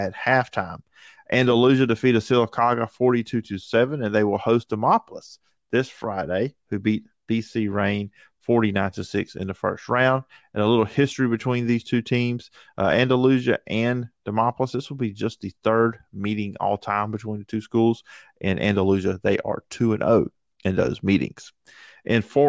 at halftime. Andalusia defeated Sylacauga 42 to 7, and they will host Demopolis this Friday, who beat BC Rain 49 to 6 in the first round. And a little history between these two teams uh, Andalusia and Demopolis. This will be just the third meeting all time between the two schools. And Andalusia, they are 2 and 0 in those meetings. In 4A,